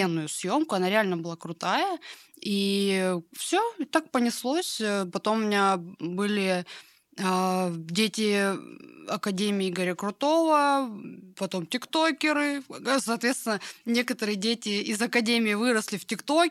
съемку, она реально была крутая. И все, и так понеслось. Э, потом у меня были а, дети Академии Игоря Крутого, потом тиктокеры. Э, соответственно, некоторые дети из Академии выросли в тиктокеров